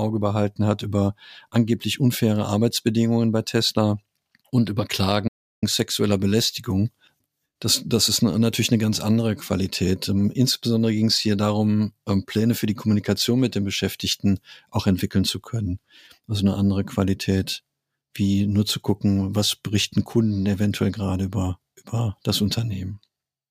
Auge behalten hat über angeblich unfaire Arbeitsbedingungen bei Tesla und über Klagen sexueller Belästigung. Das, das ist natürlich eine ganz andere Qualität. Ähm, insbesondere ging es hier darum, ähm, Pläne für die Kommunikation mit den Beschäftigten auch entwickeln zu können. Also eine andere Qualität, wie nur zu gucken, was berichten Kunden eventuell gerade über, über das Unternehmen.